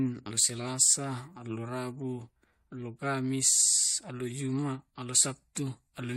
allo salasa, allo rabu, allo kamis, allo jumat, allo sabtu, allo